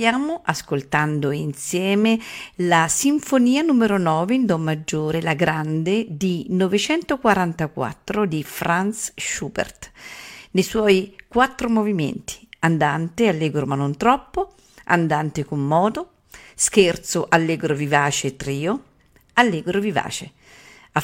ascoltando insieme la Sinfonia numero 9 in Do maggiore, la grande di 944 di Franz Schubert, nei suoi quattro movimenti, andante, allegro ma non troppo, andante con modo, scherzo, allegro vivace trio, allegro vivace a